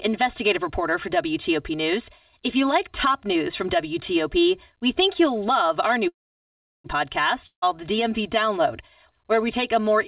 investigative reporter for WTOP News. If you like top news from WTOP, we think you'll love our new podcast called The DMV Download, where we take a more